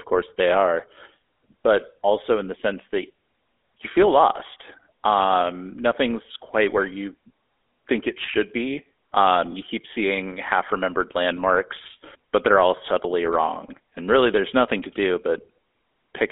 course they are, but also in the sense that you feel lost. Um, nothing's quite where you think it should be. Um, you keep seeing half remembered landmarks, but they're all subtly wrong. And really, there's nothing to do but pick